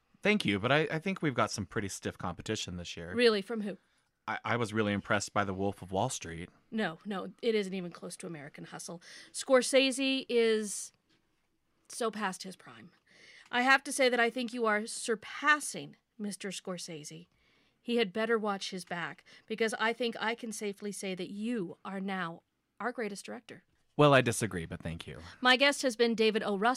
Thank you, but I, I think we've got some pretty stiff competition this year. Really, from who? I, I, was really impressed by The Wolf of Wall Street. No, no, it isn't even close to American Hustle. Scorsese is so past his prime. I have to say that I think you are surpassing Mr. Scorsese. He had better watch his back because I think I can safely say that you are now our greatest director. Well, I disagree, but thank you. My guest has been David O.